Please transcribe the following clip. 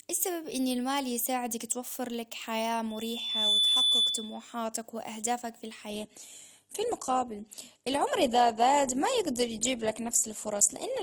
بسبب إن المال يساعدك توفر لك حياة مريحة، وتحقق طموحاتك وأهدافك في الحياة، في المقابل العمر ده سئ ما يقدر يجيب لك نفس الفرص لإن